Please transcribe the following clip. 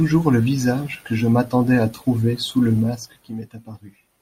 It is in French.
toujours le visage que je m'attendais à trouver sous le masque qui m'est apparu.